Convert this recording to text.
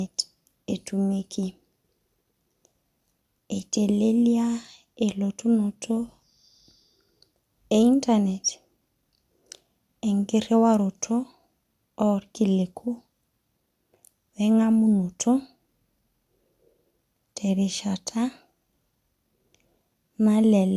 etuumieki eitelelai eunoto e internet enkiriwaroto orkiliku wengamunoto terishata nelelek